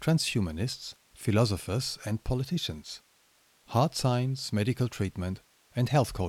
transhumanists, philosophers, and politicians. Hard science, medical treatment, and health